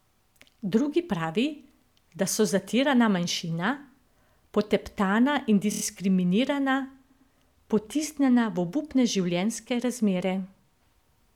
Drugi pravi, da so zatirana manjšina, poteptana in diskriminirana, potisnjena v obupne življenjske razmere.